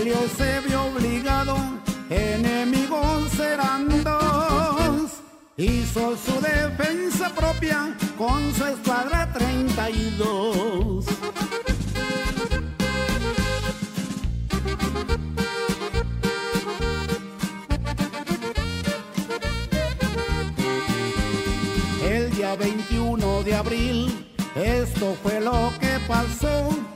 se vio obligado, enemigo serán dos hizo su defensa propia con su escuadra 32. El día 21 de abril, esto fue lo que pasó.